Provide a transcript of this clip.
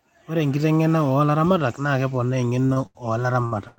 ore enkiteng'ena oo laramatak naa keponaa eng'eno oo laramatak